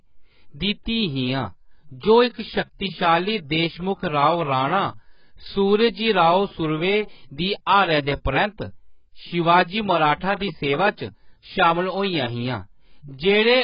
दी धीऽ हियां, जो इक शक्तिशाली देशमुख राव राणा सूर्यजीराव सुर्वे दी हारै दे परैंत्त शिवाजी मराठा दी सेवा च शामल होइयां हियां, जेह्‌‌ड़े